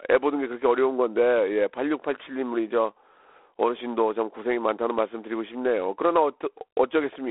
애 보는 게 그렇게 어려운 건데, 예, 8687님 우리 저 어르신도 참 고생이 많다는 말씀 드리고 싶네요. 그러나 어쩌, 어쩌겠습니까?